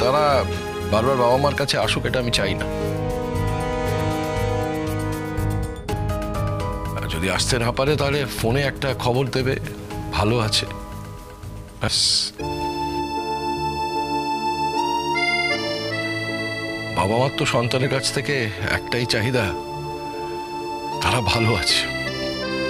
তারা বারবার বাবা মার কাছে আসুক এটা আমি চাই না যদি আসতে না পারে তাহলে ফোনে একটা খবর দেবে ভালো আছে ব্যাস বাবা মার তো সন্তানের কাছ থেকে একটাই চাহিদা তারা ভালো আছে